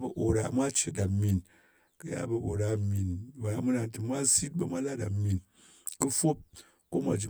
ɓe kò ɗa mwa cèt ɗa mìn. Kɨ ya ɓe ko ɗa mìn. Ko ɗa mwa sit, ɓe mwa la ɗa mìn kɨ fup, ko mwa jɨ